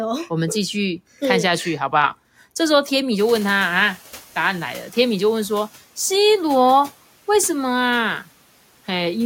油。我们继续 看下去，好不好？这时候，天米就问他啊。答案来了，天米就问说：“西罗为什么啊？嘿，因